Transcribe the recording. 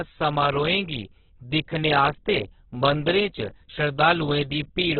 समारोहें गी दिक्खने आस्तै मंदिरें च शरधालुएं दी भीड़